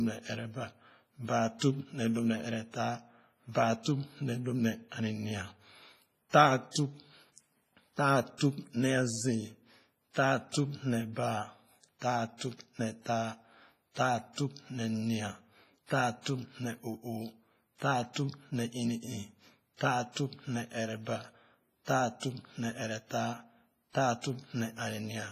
ne ereba, baa tup ne w̃p ne eretaa, baa tup ne w̃p ne eretaa, baa tup ne w̃p ne anu nua, taa tup ne taa, taa tup ne nua, taa tup ne o'oo taa tup ne ini-ii, taa tup ne eteba, taa tup ne eretaa taa tup ne ani-nua,